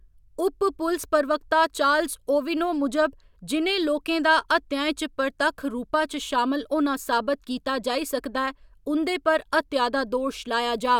उप पुलस प्रवक्ता चार्ल्स ओविनो मूजब, जि'नें लोकें दा हत्याएं च परतक्ख रूपा च शामल होना साबत कीता जाई सकदा ऐ, उंदे पर हत्या दा दोश लाया